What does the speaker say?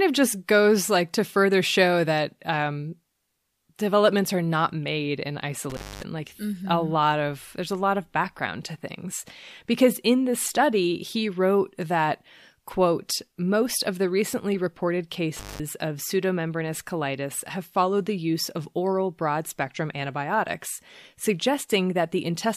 of just goes like to further show that um, developments are not made in isolation like mm-hmm. a lot of there's a lot of background to things because in this study he wrote that Quote, most of the recently reported cases of pseudomembranous colitis have followed the use of oral broad spectrum antibiotics, suggesting that the intestinal